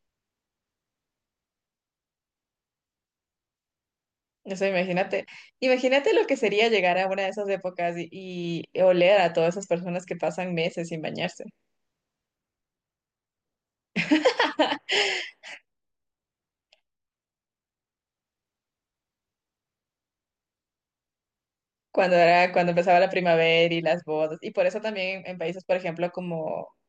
Eso, imagínate, imagínate lo que sería llegar a una de esas épocas y, y oler a todas esas personas que pasan meses sin bañarse. Cuando era, cuando empezaba la primavera y las bodas. Y por eso también en países, por ejemplo, como